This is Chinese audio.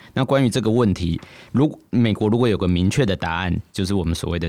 那关于这个问题，如美国如果有个明确的答案，就是我们所谓的